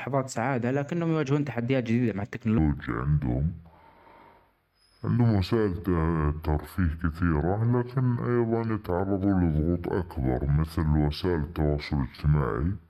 لحظات سعاده لكنهم يواجههون تحديا جديده من التكنولوجيا عندهم. عندهم وسائل ترفيه كثيره لكن ايضا يتعرضون لظروف اكبر مثل وسائل التواصل الاجتماعي.